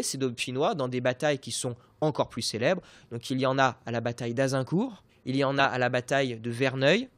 ces dauphinois dans des batailles qui sont encore plus célèbres. Donc il y en a à la bataille d'Azincourt, il y en à la bataille de Verneuil